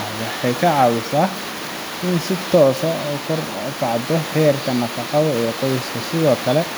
ah waxay ka caawisaa in si toos ah kor ugu kacdo heerka nafaqo ee qoyska sidoo kale